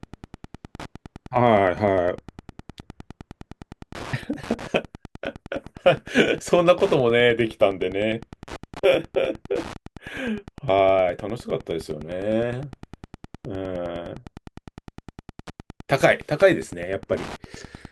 はいはい。そんなこともね、できたんでね。はい。楽しかったですよね。うん。高い、高いですね、やっぱり。